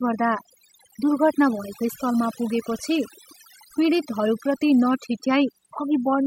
गर्दा दुर्घटना भएको स्थलमा पुगेपछि पीडितहरूप्रति नटिठ्याइ अघि बढ्नै